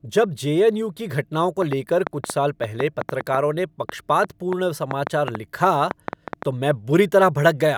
जब जे.एन.यू. की घटनाओं को लेकर कुछ साल पहले पत्रकारों ने पक्षपातपूर्ण समाचार लिखा तो मैं बुरी तरह भड़क गया।